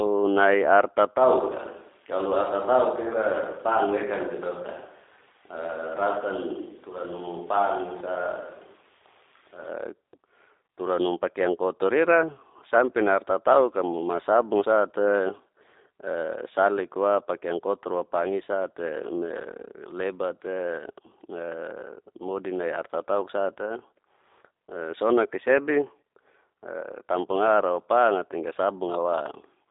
nai ar tatauk a kalo ar tatauk a ira pang wekan teloka, a ratan tura numu pang sa, a tura numu pakiang kotor ira sampe nai ar tatauk a mu ma sabung sa te e salik wa pakiang kotor wa pang i sa te me leba te e modi nai ar tatauk sa te e sonak i sebi e tampung ar wa pang tinggal sabunga wa